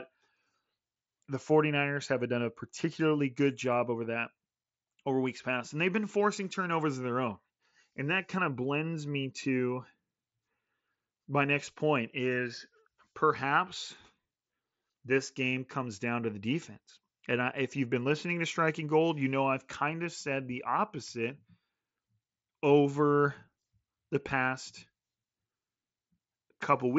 the 49ers have done a particularly good job over that over weeks past, and they've been forcing turnovers of their own. And that kind of blends me to my next point is perhaps this game comes down to the defense. And I, if you've been listening to Striking Gold, you know I've kind of said the opposite over the past couple